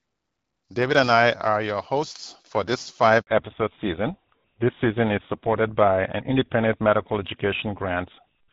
David and I are your hosts for this five episode season. This season is supported by an independent medical education grant